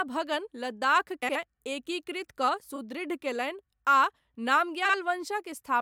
भगन लद्दाखकेँ एकीकृत कऽ सुदृढ़ कयलनि आ नामग्याल वंशक